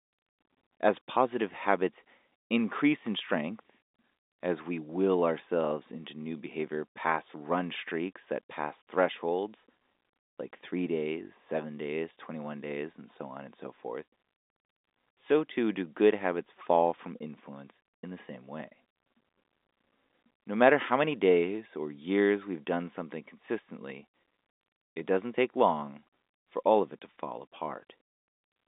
As positive habits increase in strength, as we will ourselves into new behavior past run streaks that pass thresholds, like three days, seven days, 21 days, and so on and so forth, so too do good habits fall from influence in the same way. No matter how many days or years we've done something consistently, it doesn't take long for all of it to fall apart.